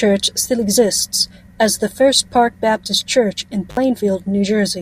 church still exists as the First-Park Baptist Church in Plainfield, New Jersey.